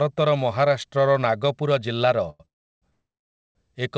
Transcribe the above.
ଭାରତର ମହାରାଷ୍ଟ୍ରର ନାଗପୁର ଜିଲ୍ଲାର ଏକ